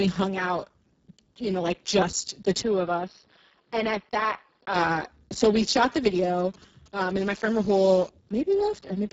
we hung out you know, like just the two of us. And at that, uh, so we shot the video, um, and then my friend Rahul maybe left, or maybe